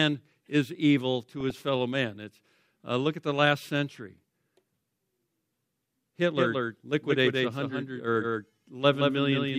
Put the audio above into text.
is evil to his fellow man. It's, uh, look at the last century. Hitler liquidates 100 or 11 million